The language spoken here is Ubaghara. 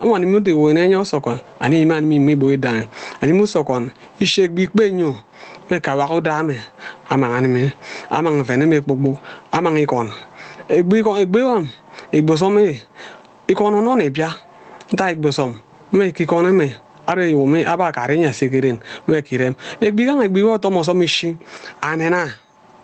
anwo anim uda ewonin nie jak use okwun animi mme emime me igbon idongi anim uso okwon ishi ke egbi ikpe nyo mme ka awak uda enwe aman animi anmang oven enwe kpor kpok amang igon egbi ozom igon onno nni ibia nta ke egbi ozom ame ke igon ame abah agad ire nhye ase ke ren ewe ike irem egbi igaha egbi nwo othom ozom ishi anne ah